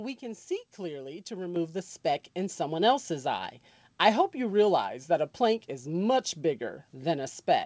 we can see clearly to remove the speck in someone else's eye. I hope you realize that a plank is much bigger than a speck.